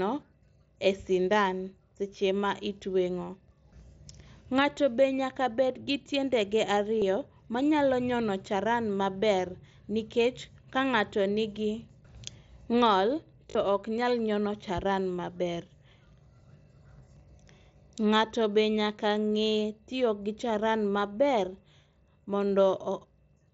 no e sindan seche ma itweng'o. Ng'ato be nyaka bed gi tiende ge ariyo manyalo nyono charan maber nikech ka ng'ato nigi ng'ol to ok nyal nyono charan maber. Ng'ato be nyaka ng'e tiyo gi charan maber mondo o